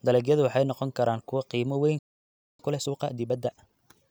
Dalagyadu waxay noqon karaan kuwo qiimo weyn ku leh suuqa dibadda.